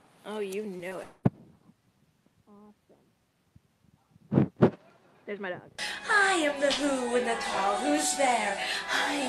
Oh, you know it. Awesome. There's my dog. I am the who in the tall who's there. I am